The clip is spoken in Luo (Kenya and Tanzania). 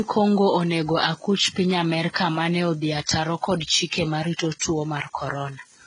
Kongo onego akuch Piny Amerka mane odhi ataro kod chike marito tuo mar Korona